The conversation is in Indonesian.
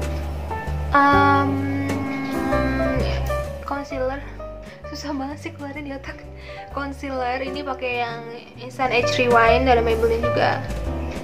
um, concealer susah banget sih keluarin di otak concealer ini pakai yang instant age rewind dari Maybelline juga